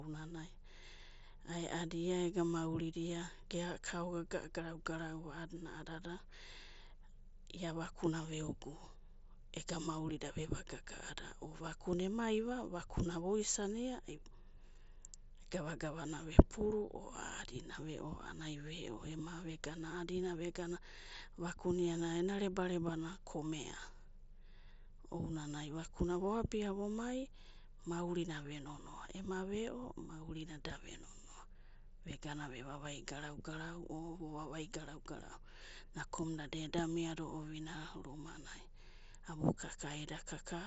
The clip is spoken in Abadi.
ounanai. Aeadi ia ega maurida ge ka'aogaga garau'garauva 'anana ia vakuna veogu ega maurida veva gaga'ada. Vakuna emaiva, vakuna oisaniava, gava'gavana vepuru oa'adina ena reba'rebana komea ounanai vakuna voabia vomai, maurina ve nonoa, ema ve'o maurina da ve'nonoa. Vegana vevavai garau'garau vovavai garau'garau, nakumuda da'eda miada ovinai rumanai, abu kaka eda kaka